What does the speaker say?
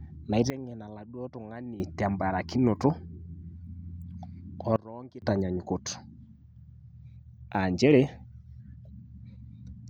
naiteng'en oladuo tung'ani te mbarakinoto oo too nkitanyanyukot aa nchere